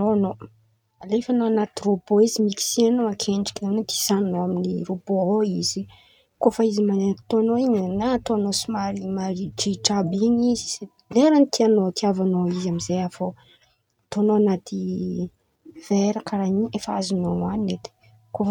an̈ao alefan̈ao an̈aty rôbô izy mikisen̈ao ankendriky na disan̈inao amy rôbô ao izy, kô fa izy m- nataon̈ao iny na ataon̈ao somary marihidrihitra àby in̈y izy leran̈y tian̈ao itiavan̈ao izy amizay avy eo ataon̈ao an̈aty vera karàha in̈y efa azon̈ao hoanin̈a edy kô fa